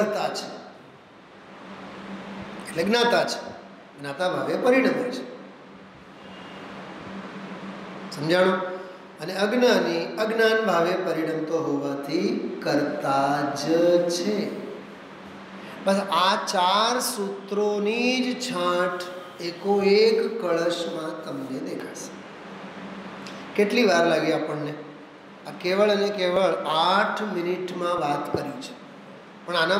અકર્તા છે એટલે જ્ઞાતા છે ભાવે પરિણમે છે સમજાણું અને અજ્ઞાની અજ્ઞાન ભાવે પરિણમતો હોવાથી કરતા જ છે બસ આ ચાર સૂત્રોની જ છાંટ એકોએક કળશમાં તમને દેખાશે કેટલી વાર લાગી આપણને આ કેવળ અને કેવળ આઠ મિનિટમાં વાત કરી છે પણ આના